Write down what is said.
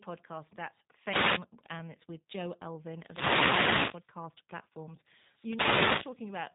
podcast. That's Fame and it's with Jo Elvin, available on all podcast platforms. You know, she was talking about